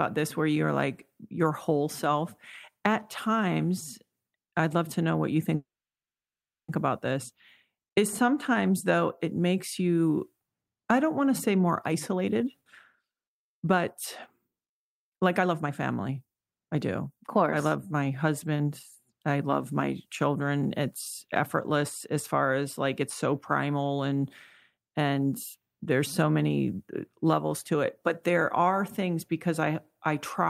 about this where you're like your whole self. At times, I'd love to know what you think about this. Is sometimes though it makes you, I don't want to say more isolated, but like I love my family. I do. Of course. I love my husband. I love my children. It's effortless as far as like it's so primal and and there's so many uh, levels to it. But there are things because I I